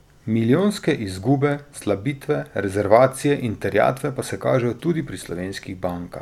Milijonske izgube, slabitve, rezervacije in terjatve pa se kažejo tudi pri slovenskih bankah.